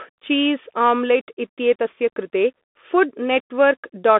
cheese omelette इत्येतस्य कृते food network dot